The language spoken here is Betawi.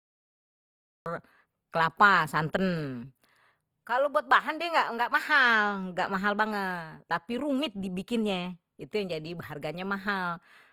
kelapa santan kalau buat bahan dia nggak nggak mahal, nggak mahal banget tapi rumit dibikinnya itu yang jadi harganya mahal